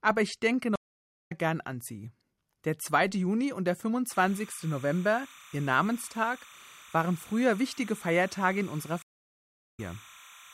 aber ich denke noch gern an sie. Der 2. Juni und der 25. November, ihr Namenstag, waren früher wichtige Feiertage in unserer Familie.